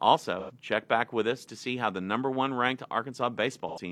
Also, check back with us to see how the number one ranked Arkansas baseball team